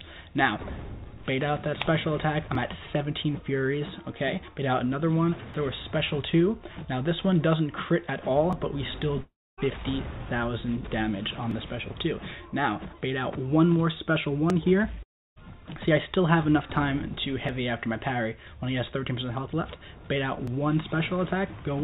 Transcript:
now, bait out that special attack. I'm at 17 Furies, okay? Bait out another one, throw a special two. Now this one doesn't crit at all, but we still 50,000 damage on the special two. Now, bait out one more special one here. See, I still have enough time to heavy after my parry when he has 13% health left. Bait out one special attack, go